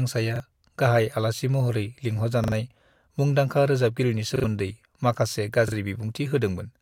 सोलोंसाया गाहाय आलासि महरै लिंहरजानाय मुंदांखा रोजाबगिरिनि सोमोन्दै माखासे गाज्रि बिबुंथि होदोंमोन,